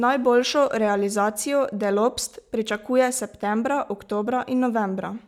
Najboljšo realizacijo Delopst pričakuje septembra, oktobra in novembra.